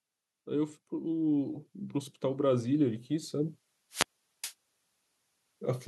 Aí eu fui pro, pro Hospital Brasília aqui, sabe? A fila